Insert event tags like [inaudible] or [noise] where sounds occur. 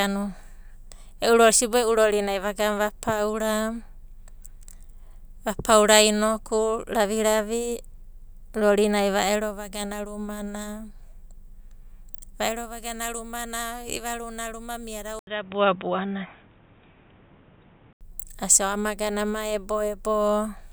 [hesitation] e'u rori, sibo e'u rorinai vagan vapaura, vapaura inoku, raviravi rorinai va ero vagana rumana, Va ero vagana rumana, i'ivaruna ruma miada ao'uda eda buabua a'anai asia amagana ama ebo ebo